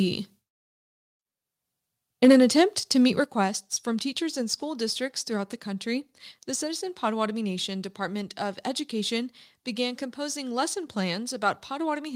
in an attempt to meet requests from teachers and school districts throughout the country, the Citizen Potawatomi Nation Department of Education began composing lesson plans about Potawatomi